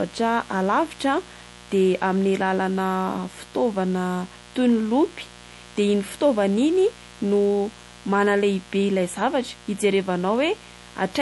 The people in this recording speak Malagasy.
zavatra alavitra de amin'ny alalana fitaovana toy ny lopy de iny fitaovana iny no manalehibe ilay zavatra ijerevanao oe hatraiza